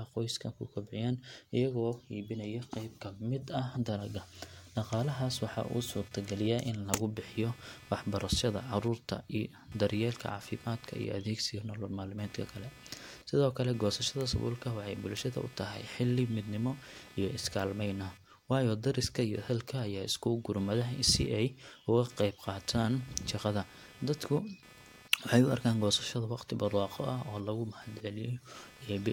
qoyska ku kobciyaan iyagoo iibinaya qayb ka mid ah dalagga. Dhaqaalahaas waxa uu u suurtageliyaa in lagu bixiyo waxbarashada carruurta, daryeelka caafimaadka iyo adeegsiga nolol maalmeedka kale. Sidoo kale, goosashada sabuulka waxay bulshada u tahay xilli midnimo iyo is-kaalmayn ah, waayo deriska iyo ehelka ayaa isku gurmada si ay uga qaybqaataan shaqada. Dadka waxay u arkaan goosashada waqti barwaaqo ah oo lagu mahadiyo Eebe,